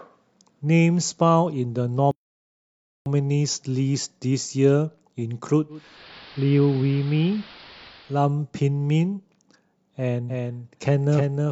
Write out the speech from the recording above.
names found in the nominees' list this year include Liew Wee Mee Lam Pin Min and Kenneth Mitchell